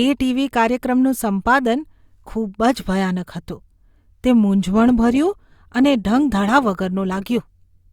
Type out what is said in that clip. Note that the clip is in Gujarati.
ટી.વી. કાર્યક્રમનું સંપાદન ખૂબ જ ભયાનક હતું. તે મૂંઝવણભર્યું અને ઢંગધડા વગરનું લાગ્યું.